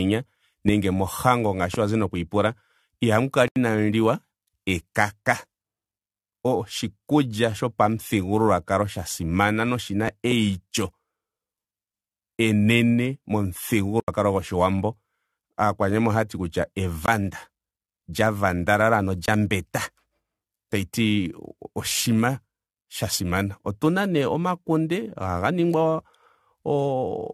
nenge mohango ngaashi wazi nokuyi pula. ihamu kala inaamu liwa ekaka. O- oshikulya shopamuthigululwakalo sha simana noshina eityo enene momuthigululwakalo goshiwambo. Aakwanyama ohaati evanda. ya vandalala. ano lya mbeta. Tashiti oshinima sha simana. Otuna nee omakunde. ohaga ningwa oo